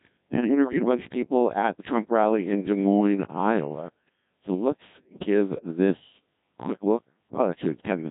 and interviewed a bunch of people at the Trump rally in Des Moines, Iowa. So let's give this quick look. Well, actually, it's 10